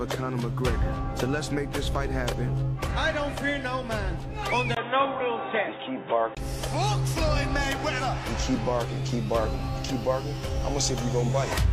for Conor McGregor. So let's make this fight happen. I don't fear no man on no rules set. Just keep barking. Floyd Mayweather. You keep barking, keep barking, keep barking. I'm gonna see if you gonna bite.